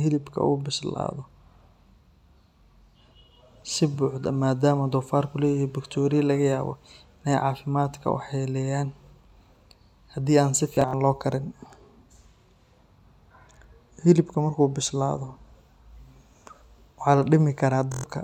hilibka uu bislaado si buuxda maadaama doofaarku leeyahay bakteeriyo laga yaabo inay caafimaadka waxyeeleeyaan haddii aan si fiican loo karin. Hilibka markuu bislaado, waxaa la dhimi karaa dabka